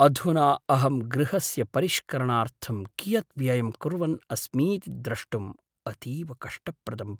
अधुना अहं गृहस्य परिष्करणार्थं कियत् व्ययं कुर्वन् अस्मीति द्रष्टुम् अतीव कष्टप्रदं